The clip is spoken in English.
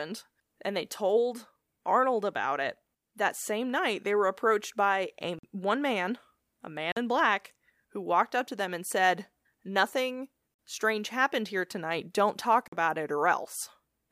and they told Arnold about it. That same night, they were approached by a one man, a man in black, who walked up to them and said, "Nothing strange happened here tonight. Don't talk about it or else."